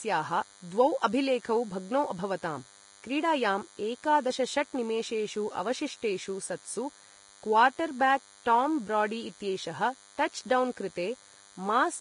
द्वौ अभिलेखौ भग्नौ अभवताम्, क्रीडायां एकादशषट् निमेशेषु अवशिष्टेषु सत्सु क्वार्टर्ब्याक् टाम् ब्राडी इत्येषः टच् डौन् कृते मास्